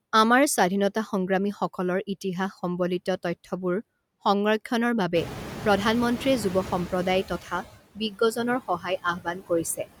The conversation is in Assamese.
আমাৰ স্বাধীনতা সংগ্ৰামীসকলৰ ইতিহাস সম্বলিত তথ্যবোৰ সংৰক্ষণৰ বাবে প্ৰধানমন্ত্ৰীয়ে যুৱ সম্প্ৰদায় তথা বিজ্ঞজনৰ সহায় আহ্বান কৰিছে।